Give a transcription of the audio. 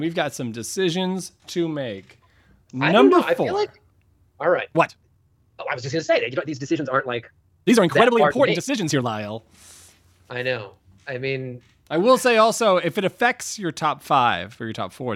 we've got some decisions to make. Number four. I feel like all right. What? Oh, I was just going to say that you know these decisions aren't like these are incredibly important decisions here, Lyle. I know. I mean, I will say also if it affects your top 5 or your top 4